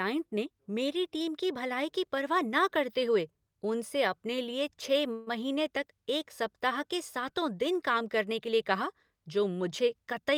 client ने मेरी team की भलाई की परवाह न करते हुए उनसे अपने लिए छः महीने तक सप्ताह के सातों दिन काम करने के लिए कहा जो मुझे कतई